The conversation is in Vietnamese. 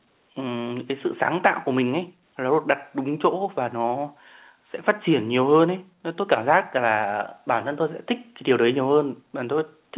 ừm, những cái sự sáng tạo của mình ấy nó được đặt đúng chỗ và nó sẽ phát triển nhiều hơn ấy Nên tôi cảm giác là bản thân tôi sẽ thích cái điều đấy nhiều hơn bản thân tôi